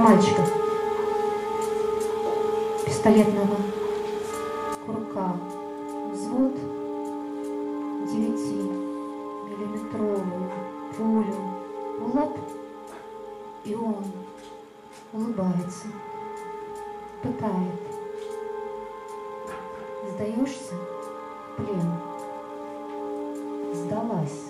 мальчика, пистолетного курка, взвод девяти миллиметровую пулю в лоб, и он улыбается, пытает. Сдаешься плен, сдалась